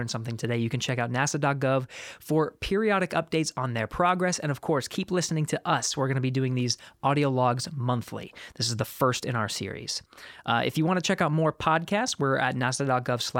something today. You can check out nasa.gov for periodic updates on their progress, and of course, keep listening to us. We're going to be doing these audio logs monthly. This is the first in our series. Uh, if you want to check out more podcasts, we're at nasa.gov slash